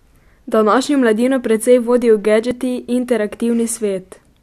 Današnjo mladino precej vodijo gedžeti, interaktivni svet.